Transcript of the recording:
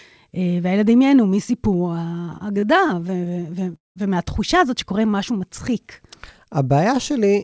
והילדים ייהנו מסיפור האגדה ומהתחושה הזאת שקורה משהו מצחיק. הבעיה שלי